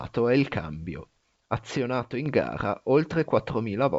è il cambio, azionato in gara oltre quattromila